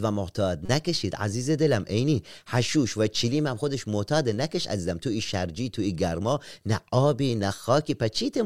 و محتاد نکشید عزیز دلم عینی حشوش و چلیم هم خودش معتاد نکش عزیزم تو این شرجی تو گرما نه آبی نه خاکی پچیت